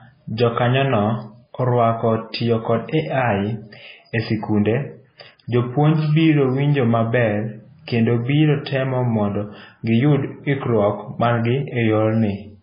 jokanyono oruako tiyo kod AI e sikunde, jopuonj biro winjo maber kendo biro temo mondo giyud ikruok margi eyorni.